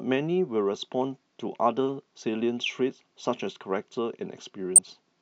many will respond to other salient traits such as character and experience